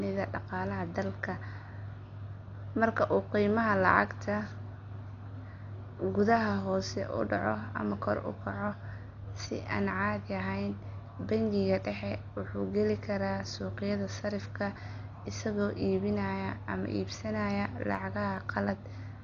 dhaqaalaha dalka. Marka uu qiimaha lacagta gudaha hoos u dhaco ama kor u kaco si aan caadi ahayn, bangiga dhexe wuxuu geli karaa suuqyada sarrifka isagoo iibinaya ama iibsanaya lacagaha qalaad